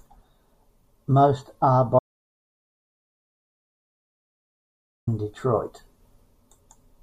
Most R-body in Detroit.